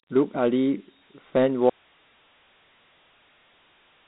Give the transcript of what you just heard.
Lut Ali Fann Wong